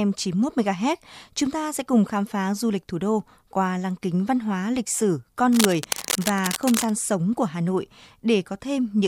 FM 91 MHz, chúng ta sẽ cùng khám phá du lịch thủ đô qua lăng kính văn hóa, lịch sử, con người và không gian sống của Hà Nội để có thêm